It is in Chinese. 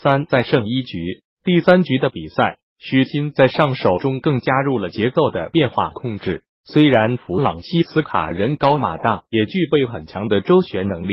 三再胜一局。第三局的比赛，许昕在上手中更加入了节奏的变化控制。虽然弗朗西斯卡人高马大，也具备很强的周旋能